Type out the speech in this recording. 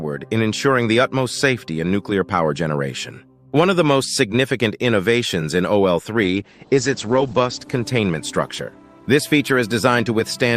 in ensuring the utmost safety in nuclear power generation. One of the most significant innovations in OL3 is its robust containment structure. This feature is designed to withstand